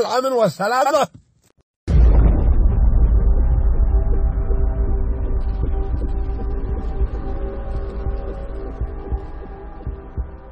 الأمن والسلامة